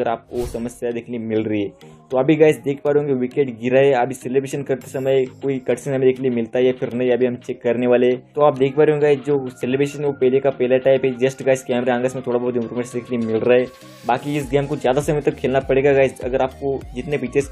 आपको समस्या देखने मिल रही है तो अभी गाइस देख पा रहे होंगे विकेट गिरा है अभी सेलिब्रेशन करते समय कोई कटसन हमें देखने मिलता है या फिर नहीं अभी हम चेक करने वाले तो आप देख पा रहे होंगे जो सेलिब्रेशन वो पहले का पहला टाइप है जस्ट गाइस कैमरे आंगस में थोड़ा बहुत इंप्रूवमेंट देखने मिल रहा है बाकी इस गेम को ज़्यादा समय तक खेलना पड़ेगा गैस अगर आपको जितने पिक्चर्स